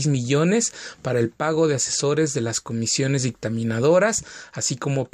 millones para el pago de asesores de las comisiones dictaminadoras, así como